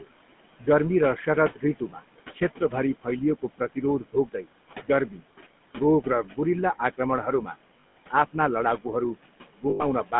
गर्मी र शरद ऋतुमा क्षेत्रभरि फैलिएको प्रतिरोध भोग्दै गर्मी, रोग र गुरिल्ला आक्रमणहरूमा आफ्ना लडाकुहरू गुमाउन